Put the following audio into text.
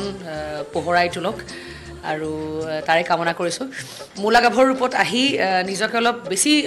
পোহৰাই তোলক আৰু তাৰে কামনা কৰিছোঁ মূলা গাভৰ ৰূপত আহি নিজকে অলপ বেছি